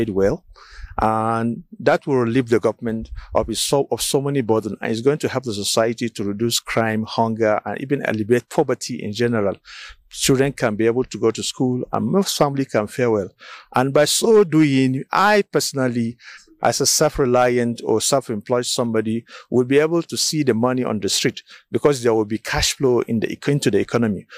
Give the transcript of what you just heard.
well, and that will relieve the government of, so, of so many burden and is going to help the society to reduce crime, hunger, and even alleviate poverty in general. Children can be able to go to school and most family can fare well. And by so doing, I personally as a self-reliant or self-employed somebody will be able to see the money on the street because there will be cash flow in the, into the economy,